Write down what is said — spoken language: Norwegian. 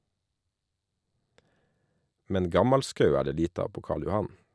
- Men gammalskau er det lite av på Karl Johan?